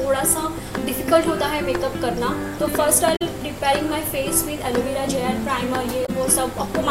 थोड़ा सा डिफ़िकल्ट होता है मेकअप करना तो first I preparing my face with aloe vera gel primer ये वो सब आपको